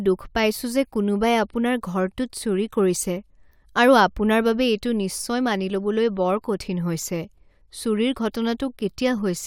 দুখ পাইছোঁ যে কোনোবাই আপোনাৰ ঘৰটোত চুৰি কৰিছে আৰু আপোনাৰ বাবে এইটো নিশ্চয় মানিবলৈ বৰ কঠিন হৈছে। চুৰিৰ ঘটনাটো কেতিয়া